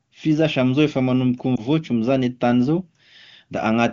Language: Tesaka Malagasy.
f'izy zash amzao, efa manomboky mivoatra moa zany e tany zao agnatisany